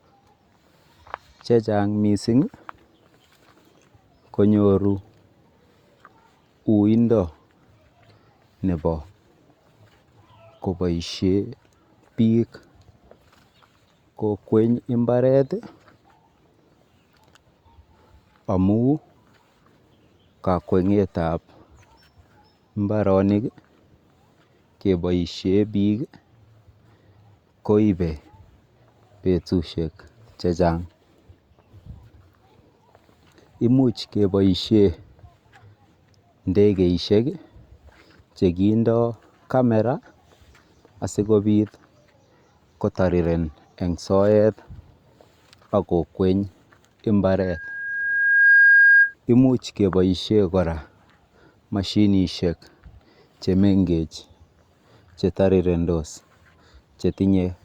chechang mising konyoru uindo nebo koboisie biik kokweny imbaret amu kakwengetab mbaronik keboisie biik koibe betusiek checheng. Imuch keboisie ndekeishek chekindo kamera asikobit kotariren eng soet akokweny